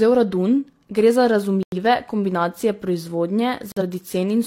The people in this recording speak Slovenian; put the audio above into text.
Radun, gre za razumljive kombinacije proizvodnje zaradi cen in